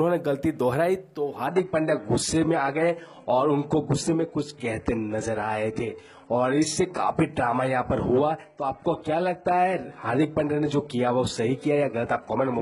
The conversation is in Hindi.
गलती दोहराई तो हार्दिक पांड्या गुस्से में आ गए और उनको गुस्से में कुछ कहते नजर आए थे और इससे काफ़ी ड्रामा यहाँ पर हुआ तो आपको क्या लगता है हार्दिक पांड्या ने जो किया वो सही किया या गलत आप कमेंट